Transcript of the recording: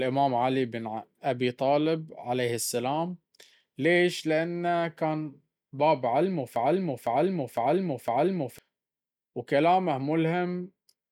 الإمام علي بن أبي طالب عليه السلام. ليش؟ لأنه كان باب علم وفهم، وكلامه ملهم